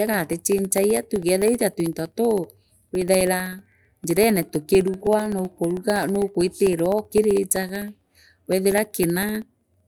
kaa atichinchagia tugee tethira itaa ntuinto tuu withaira njirene tukirugwa nukuruga nugwitiroo ukirijaga wethira kina